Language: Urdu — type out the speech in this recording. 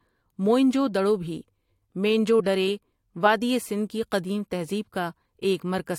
موئن جو دڑو بھی، مینجو ڈرے وادی سندھ کی قدیم تہذیب کا ایک مرکز